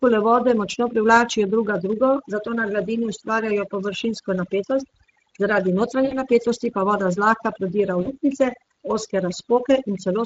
vode močno privlačijo druga drugo, zato na gladini ustvarjajo površinsko napetost, zaradi notranje napetosti pa voda zlahka prodira luknjice, ozke razpoke in celo